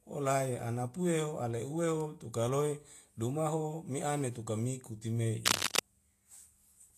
holae ana pue ho ala uwei ho tuka loi domaho me'ane tuka miku tine'i